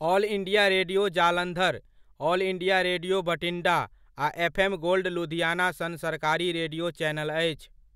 All India radio, Jalandhar, all India radio, Bathinda आ FM. Gold Ludhiana सन सरकारी रेडिओ चैनल अछि।